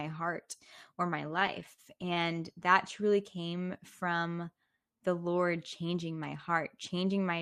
heart or my life. And that truly came from the Lord changing my heart, changing my